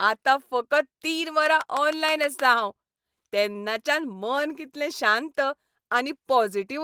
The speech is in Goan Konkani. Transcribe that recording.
आतां फकत तीन वरां ऑनलायन आसतां हांव, तेन्नाच्यान मन कितलें शांत आनी पॉजिटिव्ह